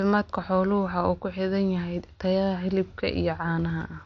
Caafimaadka xooluhu waxa uu ku xidhan yahay tayada hilibka iyo caanaha.